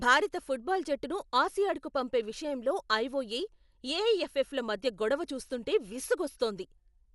భారత ఫుట్బాల్ జట్టును ఆసియాడ్కు పంపే విషయంలో ఐఓఏ, ఏఐఎఫ్ఎఫ్ల మధ్య గొడవ చూస్తుంటే విసుగొస్తోంది.